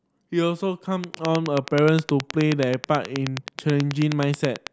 he also come on a parents to play their part in changing mindset